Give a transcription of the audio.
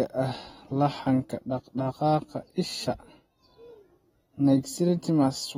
ah, laxanka, dhaqdhaqaaqa isha (nystagmus)